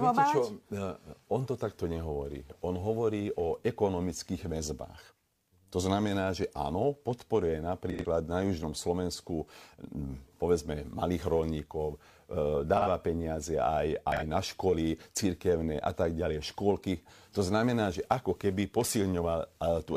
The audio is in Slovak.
toho Viete obávať? Čo? Eh, on to takto nehovorí. On hovorí o ekonomických väzbách. To znamená, že áno, podporuje napríklad na južnom Slovensku povedzme malých rolníkov, e, dáva peniaze aj, aj na školy, církevné a tak ďalej, škôlky. To znamená, že ako keby posilňoval e, tú